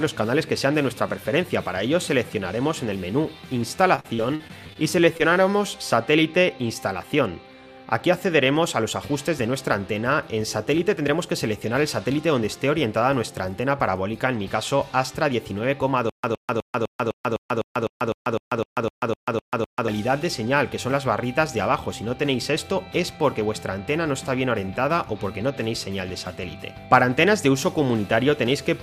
los canales que sean de nuestra preferencia. Para ello seleccionaremos en el menú instalación y seleccionaremos satélite instalación. Aquí accederemos a los ajustes de nuestra antena. En satélite tendremos que seleccionar el satélite donde esté orientada nuestra antena parabólica, en mi caso Astra 19,2 calidad de señal, que son las barritas de abajo. Si no tenéis esto es porque vuestra antena no está bien orientada o porque no tenéis señal de satélite. Para antenas de uso comunitario tenéis que